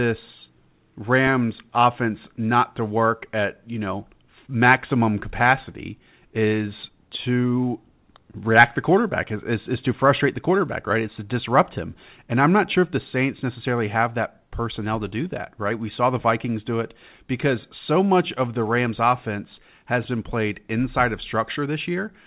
this Rams offense not to work at, you know, maximum capacity is to react the quarterback is, is, is to frustrate the quarterback, right? It's to disrupt him. And I'm not sure if the Saints necessarily have that personnel to do that, right? We saw the Vikings do it because so much of the Rams offense has been played inside of structure this year.